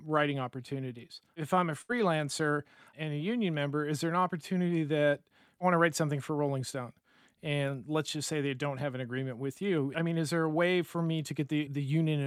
writing opportunities. If I'm a freelancer and a union member, is there an opportunity that I want to write something for Rolling Stone? and let's just say they don't have an agreement with you. I mean, is there a way for me to get the, the union